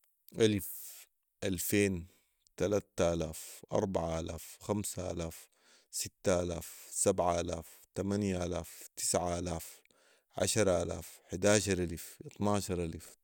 الف ، الفين ، تلاته آلاف ، اربعه آلاف ، خمسه آلاف ، سته آلاف ، سبعه آلاف ، تمانيه آلاف ، تسعه آلاف ، عشره آلاف ، حداشر الف ، اطناشر الف ،